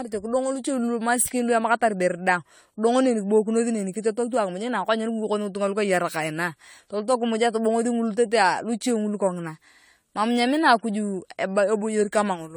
kidongu luche maskini lua emakatar ibore daang kidongo neni kibuikina neni kiteto tu akimuj ngina kiwokosi ngitinga lukayerak inaaa toloto kimuja tubongothi ngulu luteetee luchi ngulu kmgina mam nyemina akuju eboyor kama ngolo